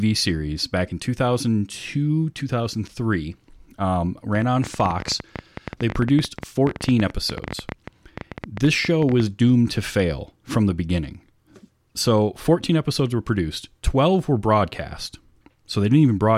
series back in 2002, 2003. Um, ran on Fox. They produced 14 episodes. This show was doomed to fail from the beginning. So 14 episodes were produced, 12 were broadcast. So they didn't even